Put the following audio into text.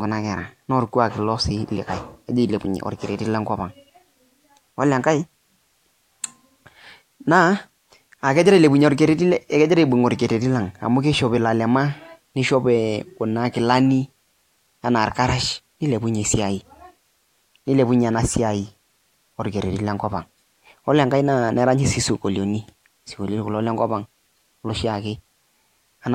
naa orkuak likae sii ilo ogira ailepunyie orkereti lenkopang. Yilo enkae naa ekegira ailepunyie orketeri lenkopang amu kegira aishop lalema nishop kuna kilani, anaa orkarasha nilepunye ena siai orkereti lenkopang. Ore enkae naa neranyi sii sinkolioitin lenkopang ,loshi ake .